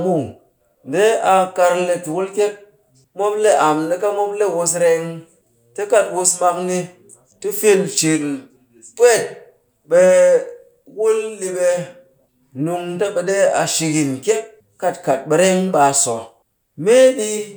muw. Ndee a kar le tukul kyek. Mop le am ɗika, mop le wus reng, ti kat wus mak ni, ti fil cin pwet, ɓe wul ɗi ɓe nung ta ɓe ɗee a shikin kyek. Kat kat ɓereng, ɓe a so. Mee ɗi,